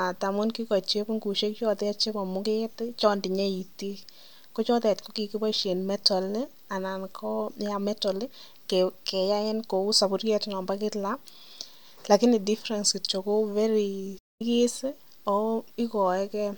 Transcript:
amun kikoit chebungushek chotet chebo muket, choon tinye itik ko chotet ko kikiboishen metal anan ko yea metal keyaen kou soburiet nombo kila lakini difference kitiok kouu be nyikis ooikoeke